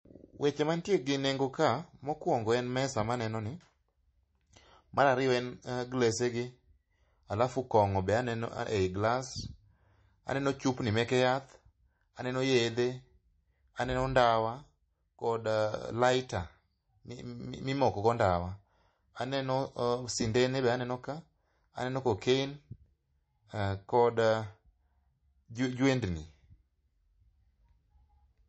Weche mantie gi nengo ka, mokuongo en mesa maneno ni, mar ariyo en glese gi, alafu kongo be aneno ei glas. Aneno chupni meke yath, aneno yedhe, aneno ndawa kod lighter mimoko go ndawa. Aneno, sindene be aneno ka. Aneno cocaine kod jwendni